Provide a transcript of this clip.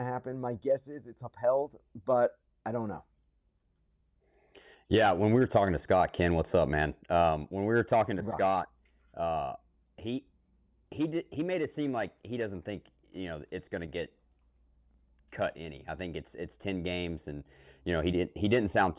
happen. My guess is it's upheld, but I don't know. Yeah, when we were talking to Scott, Ken, what's up, man? Um, when we were talking to right. Scott, uh, he he did, he made it seem like he doesn't think you know it's going to get cut any. I think it's it's ten games, and you know he didn't he didn't sound